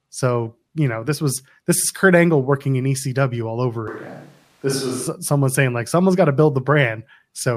So, you know, this was this is Kurt Angle working in ECW all over again. This was someone saying like someone's got to build the brand. So,